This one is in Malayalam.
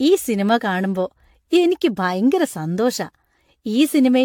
ഈ സിനിമ കാണുമ്പോ എനിക്ക് ഭയങ്കര സന്തോഷാ. ഈ സിനിമയിൽ